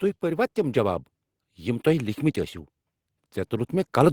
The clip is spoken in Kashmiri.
تُہۍ پرۍوا تِم جواب ، یِم تۄہہِ لیكھمٕتۍ ٲسِۍوٕ ؟ ژےٚ تُلتھ مےٚ كلہٕ